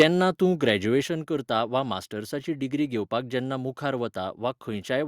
जेन्ना तूं ग्रॅजुएशन करता वा मास्टर्साची डिग्री घेवपाक जेन्ना मुखार वता वा खंयच्याय